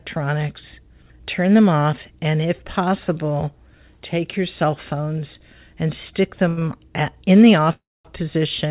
electronics, turn them off, and if possible, take your cell phones and stick them in the off position